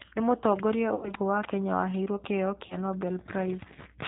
Nĩ mũtongoria ũrĩkũ wa Kenya waheirũo kĩheo kĩa Nobel Peace Prize?